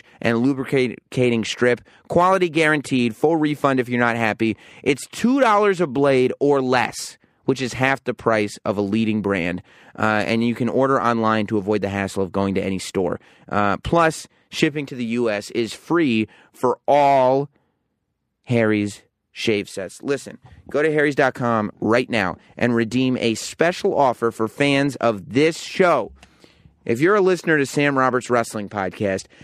and lubricating strip. Quality guaranteed, full refund if you're not happy. It's $2 a blade or less which is half the price of a leading brand. Uh, and you can order online to avoid the hassle of going to any store. Uh, plus, shipping to the U.S. is free for all Harry's shave sets. Listen, go to Harry's.com right now and redeem a special offer for fans of this show. If you're a listener to Sam Roberts Wrestling Podcast,